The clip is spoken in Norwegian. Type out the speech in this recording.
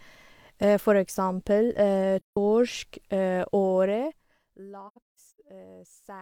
For eksempel torsk, åre, laks, sei.